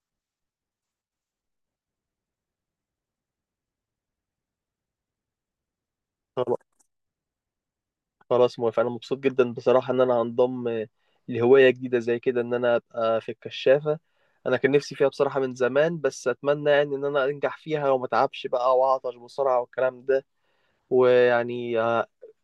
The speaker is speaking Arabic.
خلاص موافق انا مبسوط جدا بصراحه ان انا هنضم لهوايه جديده زي كده ان انا ابقى في الكشافه انا كان نفسي فيها بصراحه من زمان بس اتمنى يعني ان انا انجح فيها وما اتعبش بقى واعطش بسرعه والكلام ده ويعني آه،